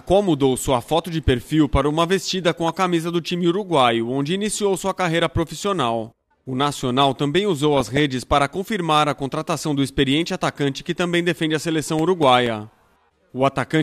qual mudou sua foto de perfil para uma vestida com a camisa do time uruguaio, onde iniciou sua carreira profissional. O Nacional também usou as redes para confirmar a contratação do experiente atacante que também defende a seleção uruguaia. O atacante